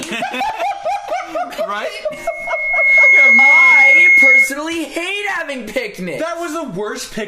right? I personally hate having picnics. That was the worst